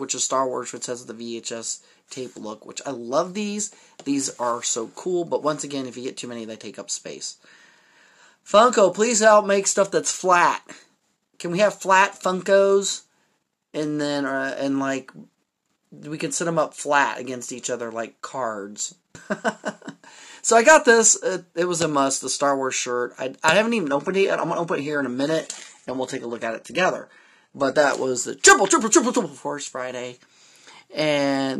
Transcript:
which is Star Wars, which has the VHS tape look, which I love these. These are so cool, but once again, if you get too many, they take up space. Funko, please help make stuff that's flat. Can we have flat Funkos? And then, uh, and like, we can set them up flat against each other like cards. So I got this. It, it, was a must, the Star Wars shirt. I, I haven't even opened it yet. I'm going to open it here in a minute, and we'll take a look at it together. But that was the triple, triple, triple, triple Force Friday. And